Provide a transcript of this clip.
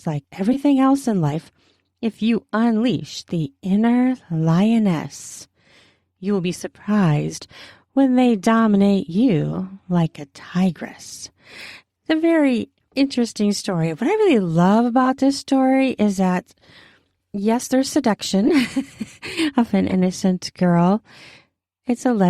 like everything else in life, if you unleash the inner lioness, you will be surprised when they dominate you like a tigress. The very interesting story. What I really love about this story is that, yes, there's seduction of an innocent girl. It's a